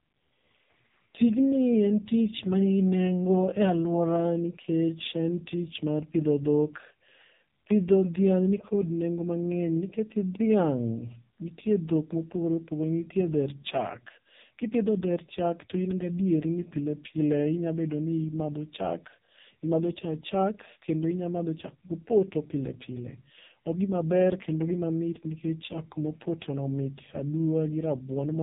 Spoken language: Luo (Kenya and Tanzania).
Tijni en tich manigi nengo e alwora nikech en tich mar pidho dhok. Pidho dhiang' nikid nengo mang'eny nikech dhiang',nitie dhok mopogore opogore ,nitie dher chak, kipidho dher chak to in gi adieri ni pile pile inya bedo ni imadho cha, imadho cha chak, kendo inya madho chak mopoto pile pile. Ogima ber kendo gima mit nikech chak mopotono mit aduwa gi rabuon